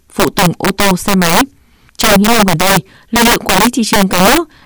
phụ tùng ô tô, xe máy. Trong những năm gần đây, lực lượng quản lý thị trường cả nước